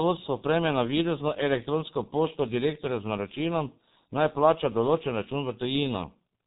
računovodstvo prejme navidezno elektronsko pošto direktorja z naročilom, naj plača določen račun v tujino.